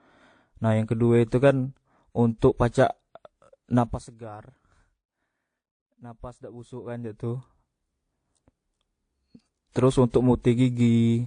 nah yang kedue tu kan ontok pacak nafas segar nafas dak busok kan cak tu teros ontok mutehke gigi